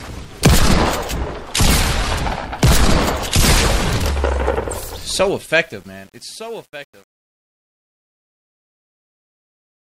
so effective, man. It's so effective.